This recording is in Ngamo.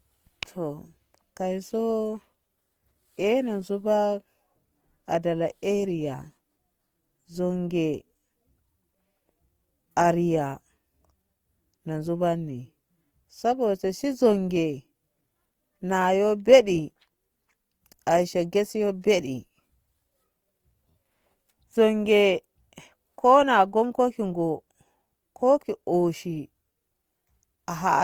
To kai so eno zuba adala eriya nzoge ariya na zubanni sabosa se zonge na yaubeɗi ashe gesiyo beɗi zonge kona gonko shin ngo ko ki oshi a